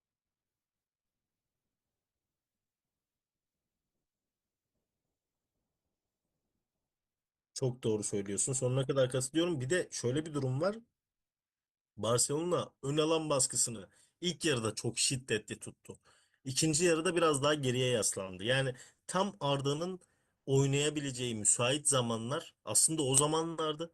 Çok doğru söylüyorsun. Sonuna kadar katılıyorum. Bir de şöyle bir durum var. Barcelona ön alan baskısını ilk yarıda çok şiddetli tuttu. İkinci yarıda biraz daha geriye yaslandı. Yani tam Arda'nın oynayabileceği müsait zamanlar aslında o zamanlarda